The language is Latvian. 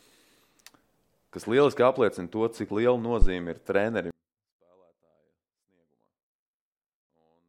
kas lieliski apliecina to, cik liela nozīme ir trenerim spēlētāja sniegumā. Un,